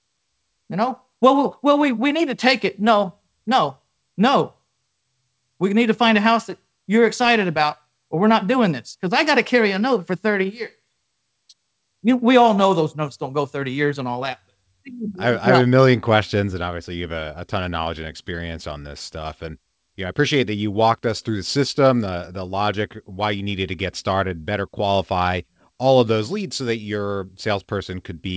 You know? Well, well, we, we need to take it. No, no, no. We need to find a house that you're excited about, or we're not doing this. Because I got to carry a note for 30 years you, we all know those notes don't go 30 years and all that. Mm-hmm. I, I have a million questions, and obviously you have a, a, ton of knowledge and experience on this stuff. And you know, I appreciate that you walked us through the system, the the logic, why you needed to get started, better qualify all of those leads, so that your salesperson could